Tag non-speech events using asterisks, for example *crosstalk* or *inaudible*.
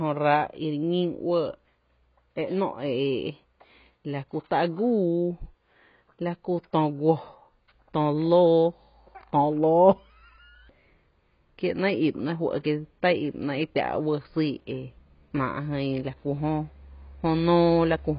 jö ráá’ i re ñín uɇɇ, ‘nó’ e éé’, la kú tá’ gúuú, la kú tö guo, tö lǿǿ, tö lǿǿ *noise* kie’ ‘néé’ i i ba ‘néé’ fɇ’ kí ‘néé’ i i ba ‘néé’ i tⱥ’ u lɇɇ, sýý, e ‘náá’ e la kú jö nóó la kú